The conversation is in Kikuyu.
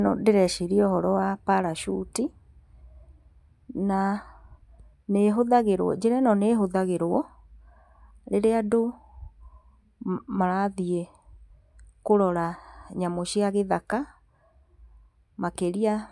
ĩno ndĩreciria ũhoro wa parachute na nĩhũtagĩrwo, njĩra ĩno nĩhũthagĩrwo, rĩrĩa andũ marathiĩ kũrora nyamũ cia gĩthaka, makĩria